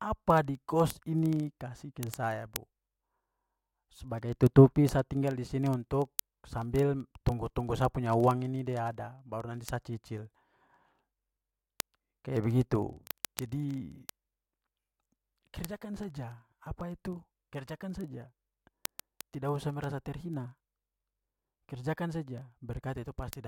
apa di kost ini kasi ke saya, bu. Sebagai tutupi sa tinggal di sini untuk sambil tunggu-tunggu sa punya uang ini dia ada, baru nanti sa cicil," kayak begitu. Jadi, kerjakan saja. Apa itu, kerjakan saja. Tidak usah merasa terhina. Kerjakan saja. Berkat itu pasti